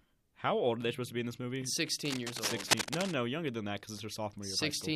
How old are they supposed to be in this movie? 16 years old. 16. No, no, younger than that because it's her sophomore year. 16